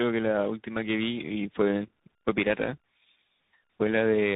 creo que la última que vi y fue, fue pirata, fue la de